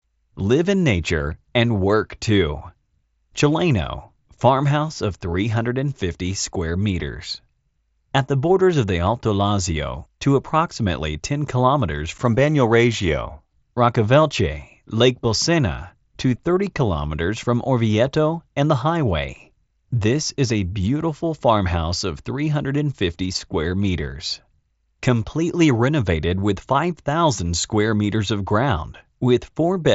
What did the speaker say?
live in nature, and work too. Celleno, farmhouse of 350 square meters. At the borders of the Alto Lazio, to approximately 10 kilometers from Bagno Regio, Roccalvecce, Lake Bolsena, to 30 kilometers from Orvieto and the highway. This is a beautiful farmhouse of 350 square meters, completely renovated with 5,000 square meters of ground with four